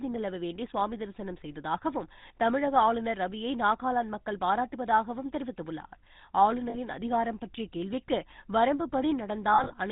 நிலவ வேண்டி சுவாமி தரிசனம் செய்ததாகவும் தமிழக ஆளுநர் ரவியை நாகாலாந்து மக்கள் பாராட்டுவதாகவும் தெரிவித்துள்ளார் ஆளுநரின் அதிகாரம் பற்றிய கேள்விக்கு வரம்புபடி நடந்தால்